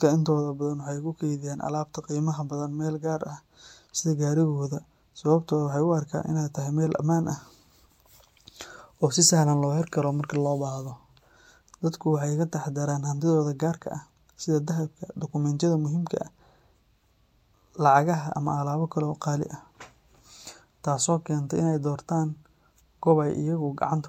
intooda badan waxay ku keydiyaan alaabta qiimaha badan meel gaar ah sida gaariga, sababtuna waa inay u arkaan inay tahay meel ammaan ah oo si sahlan loo arki karo marka loo baahdo. Dadka waxay inta badan ka taxadaraan alaabtooda qaali ah sida dahabka, dokumentiyada, lacagaha, ama alaabo kale oo qaali ah, taas oo keenta inay doortaan goob ay gacantooda